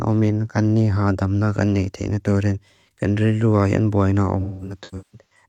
omín kan ní hádam na kan ne itéi na tóren. Kan rilúba yán bóina omló na tóren.